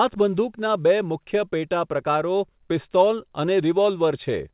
હાથબંદુકના બે મુખ્ય પેટા પ્રકારો પિસ્તોલ અને રિવોલ્વર છે.